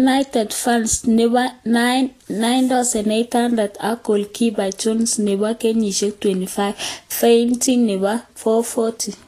united fainit nebo �8,900, ak kolipan jones nebo kenyishek 25 fainit nebo �4,450